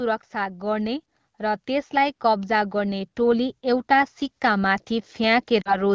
सुरक्षा गर्ने र त्यसलाई कब्जा गर्ने टोली एउटा सिक्का माथि फ्याँकेर